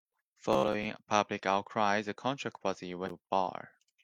Following public outcry the contract was eventually to Barre.